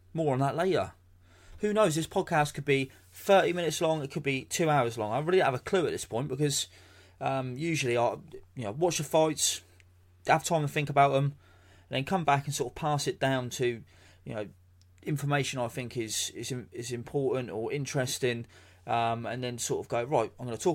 more on that later. Who knows? This podcast could be 30 minutes long. It could be two hours long. I really don't have a clue at this point because um, usually I, you know, watch the fights, have time to think about them, and then come back and sort of pass it down to, you know, information I think is is is important or interesting, um, and then sort of go right. I'm going to talk